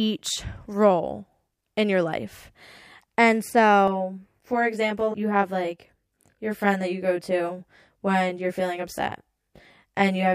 each role in your life. And so, for example, you have, like, your friend that you go to when you're feeling upset. And you have